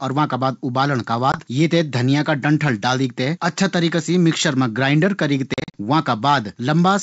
और वांका बाद उबालणा का बाद ये पर धनिया का डंठल डालिक थें अच्छे तरीके से मिक्सचर मा ग्राइंडर करीक थें वांका बाद लम्बा